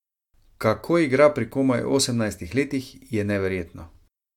Kako igra pri komaj osemnajstih letih, je neverjetno.